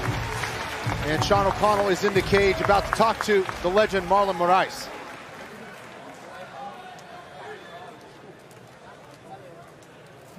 And Sean O'Connell is in the cage about to talk to the legend Marlon Moraes.